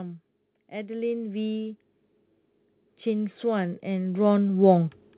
Adelene Wee Chin Suan and Ron Wong